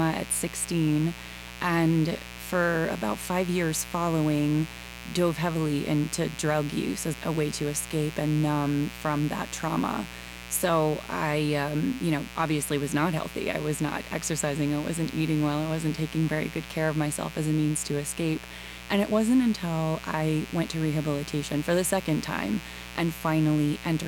at 16 and for about 5 years following dove heavily into drug use as a way to escape and numb from that trauma. So I um, you know, obviously was not healthy. I was not exercising, I wasn't eating well, I wasn't taking very good care of myself as a means to escape. And it wasn't until I went to rehabilitation for the second time and finally entered